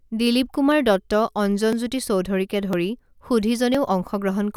দিলীপ কুমাৰ দত্ত অঞ্জনজ্যোতি চৌধুৰীকে ধৰি সুধীজনেও অংশগ্ৰহণ